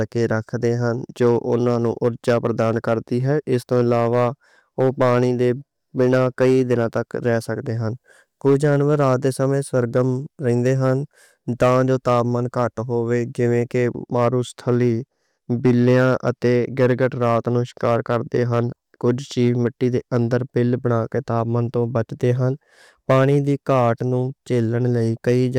کے اُرجا لئی ورتدیاں نیں اتے پانی دی لوڑ گھٹاؤندیاں نیں۔ کُجھ جانور رات نوں سرگرم رہندے نیں اتے دن وِچ مِٹّی دے بِلّاں وِچ لُک کے تابمان توں بچّ دے نیں۔ پانی دی بچّت لئی کُجھ جانور پسینہ گھٹاؤندے نیں، گَھاڑھا پیشاب کڈھدے نیں اتے شَریرک گتیوِدھیاں نوں اسی طرح سمجوتا کر کے پانی دی کھپت گھٹ رکھدے